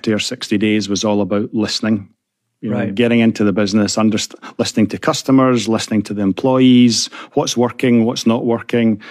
or 60 days was all about listening. You right. know, getting into the business, underst- listening to customers, listening to the employees, what's working, what's not working,